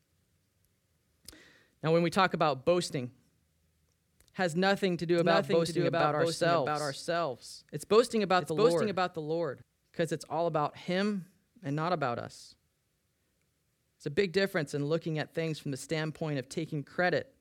Now, when we talk about boasting, has nothing to do about boasting about ourselves. It's boasting about the Lord because it's all about Him and not about us. It's a big difference in looking at things from the standpoint of taking credit